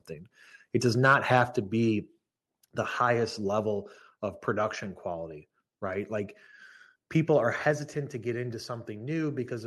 something. It does not have to be the highest level of production quality, right? Like people are hesitant to get into something new because